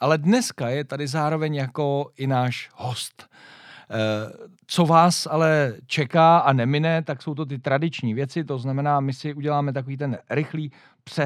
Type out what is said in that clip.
ale dneska je tady zároveň jako i náš host. Eh, co vás ale čeká a nemine, tak jsou to ty tradiční věci, to znamená, my si uděláme takový ten rychlý